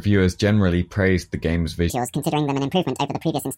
Reviewers generally praised the game's visuals, considering them an improvement over the previous